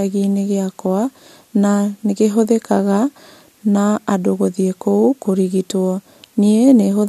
gĩcagi-inĩ gĩakwa, na nĩ kĩhũthĩkaga, na andũ gũthiĩ kũu kũrigitwo. Niĩ nĩ